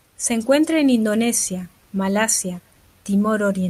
Se encuentra en Indonesia Malasia Timor